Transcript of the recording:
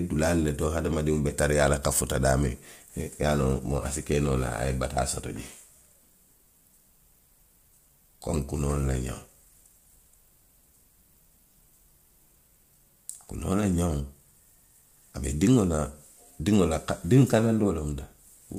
dulaa le te hadamadiŋo te tariyaa ka futa daamiŋ, i ye a loŋ a si kenoo a ye bataa soto jee. komi kunoolu la ňeŋo. Kunoolu la ňeŋo, a ka diŋo. ka diŋo kanandi loŋ de